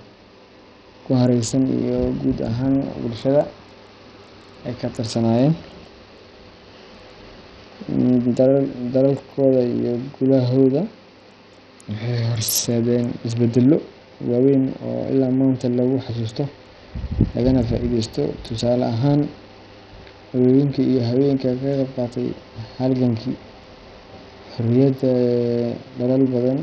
hareeraysan iyo guud ahaan bulshada ay ka tirsanaayeen. Dadaalkooda iyo guulahooda waxay horseedeen isbeddello waaweyn oo illaa maanta lagu xasuusto, lagana faa’iidaysto. Tusaale ahaan, hooyooyinka iyo haweenka ka qeyb qaatay halgankii xorriyadda ee dalal badan